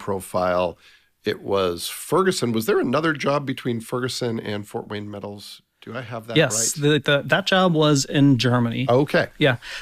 profile, it was Ferguson. Was there another job between Ferguson and Fort Wayne Metals? Do I have that yes, right? the, that job was in Germany. Okay. Yeah.